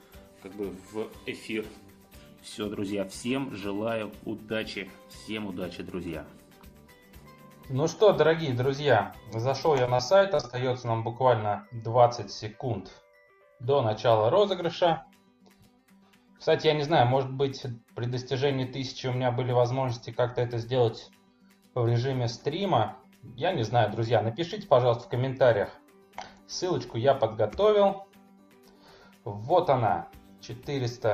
как бы в эфир. Все, друзья, всем желаю удачи. Всем удачи, друзья. Ну что, дорогие друзья, зашел я на сайт, остается нам буквально 20 секунд до начала розыгрыша. Кстати, я не знаю, может быть при достижении тысячи у меня были возможности как-то это сделать в режиме стрима. Я не знаю, друзья, напишите, пожалуйста, в комментариях. Ссылочку я подготовил. Вот она,